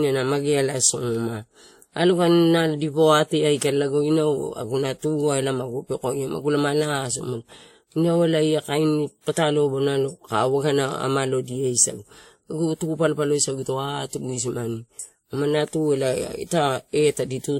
na mageala soma alogani nalo dipaua ate aikala, lago inau aguna tu ai elae magu pekoia, magu lama laso inau elae elakain patalo ka uagana amalodiasagu, tu palopalosaguto atumani isimani, amana tu ita e tadi